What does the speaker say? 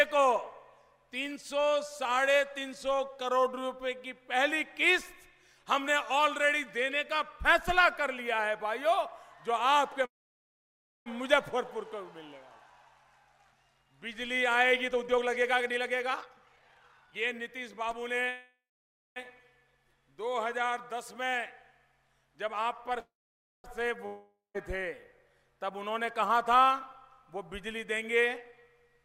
को तीन सौ साढ़े तीन सौ करोड़ रुपए की पहली किस्त हमने ऑलरेडी देने का फैसला कर लिया है भाइयों जो आपके मुजफ्फरपुर को मिलेगा बिजली आएगी तो उद्योग लगेगा कि नहीं लगेगा ये नीतीश बाबू ने 2010 में जब आप पर से थे तब उन्होंने कहा था वो बिजली देंगे